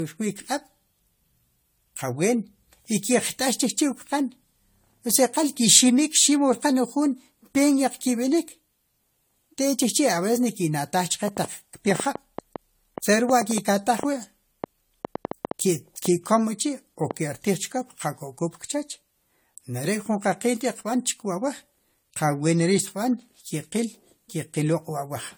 rwi' kq'ab' qawen i ki' jt'ax chik chi wu kqan i si qal ki ximik kxiim rqan wu jun peen eq ki b'inik tek'chikchi' a veces ni ki nata'j chqe taq kpe' jab' saber wa ki' kataj wi' ki komk'chi o ker tij chkop qa kokul pkchech nu arek' jun qe qiil ri qb'an chku wu awoj qa wen ri ri' xtqb'an xke qil xke qiloq' wu awaj